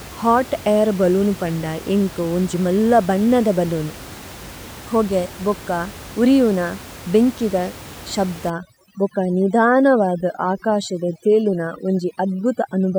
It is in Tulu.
ഹാട് ആയ്ര് ബലുനു പംഡായിംകു ഉഞ്ജി മല്ല ബന്നദ ബലുനു। ഹോഗെ, ബൊക്ക, ഉരിയുന, ബിംകിദ, ശബ്ദ, ബൊക്ക നിധാനവാദ ആകാശദ ദേലുന ഉഞ്ജി അദ്ബുത